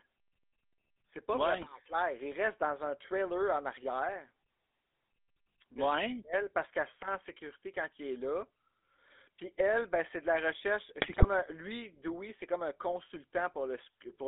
C'est pas vraiment clair. Il reste dans un trailer en arrière. De parce qu'elle sent la sécurité quand il est là. Puis elle, ben, c'est de la recherche. C'est comme lui, Dewey, c'est comme un consultant pour le, pour